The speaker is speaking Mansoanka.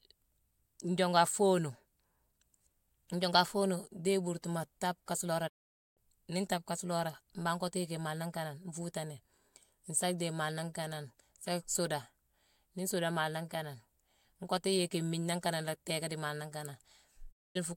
Njongu ak foonu, njongu ak foonu dhéye buurtuma taape kaasuloré Nii ntaape kaasulora, mbangh nkottu yicki maale nangh kanane nfuutani, nsa dhéye maale nangh kanane sa suuda. Nii nsuuda maale nangh kanane, nkottu yicki mmiigne nangh kanane nlaa dhééké dii maale nangh kanane. nfuu